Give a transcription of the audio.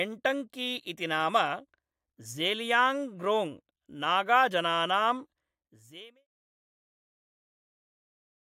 एन्टङ्की इति नाम ज़ेलियाङ्ग्रोङ्ग् नागाजनानाम् ज़ेमेभाषायाः निष्पन्नम् अस्ति।